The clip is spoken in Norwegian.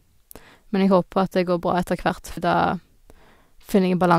Men jeg håper at det går bra etter hvert, da finner jeg en